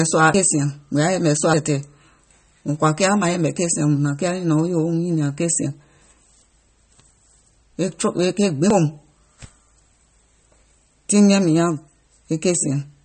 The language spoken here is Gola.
sùà keì sìȧŋ, mùŋ yaà yɛ̀ɛ̀mɛ̀ tɛ̀ɛ̀tɛ̀ɛ̀, mùŋ kɔ̀à kià maŋ yɛ̀mɛ̀ keì sìȧŋ, mùŋ hnàŋ kiȧ wo nyùnɔ̀ɔŋ yòo woum nyìnìȧŋ keì sìȧŋ e keì gbiŋ fòùm, tiŋ miȧŋ mìŋ nyaaŋ keì sìȧŋ.